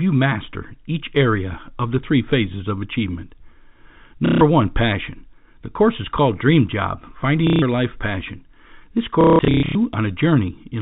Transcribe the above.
you master each area of the three phases of achievement. Number one, passion. The course is called Dream Job Finding Your Life Passion. This course takes you on a journey in